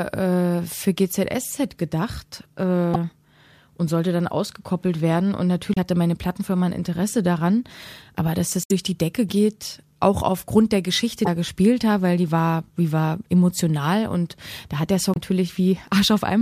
äh, für GZSZ gedacht äh, und sollte dann ausgekoppelt werden. Und natürlich hatte meine Plattenfirma ein Interesse daran. Aber dass das durch die Decke geht, auch aufgrund der Geschichte, da gespielt habe, weil die war, die war emotional und da hat der Song natürlich wie Arsch auf Eimer